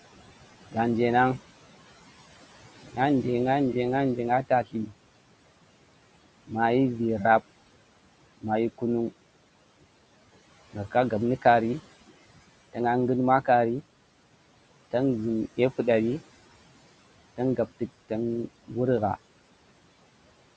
ngaa nje nang nga nje nga nje nga nje ngga tatu ma yir vi rap, ma yir kunung nga ka gab ndu kaari taangan gut maa kari tang zhum dye fudari, tang gab tuk tang wur gha